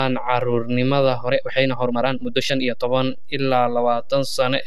caruurnimada hore waxayna horumaraan muddo shan iyo tobaan ilaa lawatan sano